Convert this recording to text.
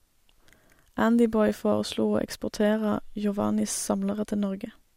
Andyboy foreslo å eksportere Yovanys samlere til Norge.